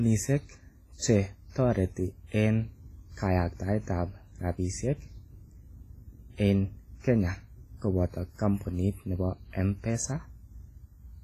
Kompunisiek che toreti en kayaktaet ab rabishek en Kenya koboto kompunit nebo M-Pesa